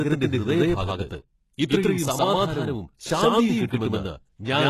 നഗരത്തിൻ്റെ ഹൃദയഭാഗത്ത് ഇത്രയും സമാധാനവും ശാന്തിയും കിട്ടുമെന്ന് ഞാൻ